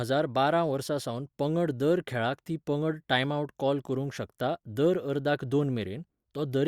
हजार बारा वर्सासावन पंगड दर खेळाक ती पंगड टायमआवट कॉल करूंक शकता दर अर्दाक दोन मेरेन, तो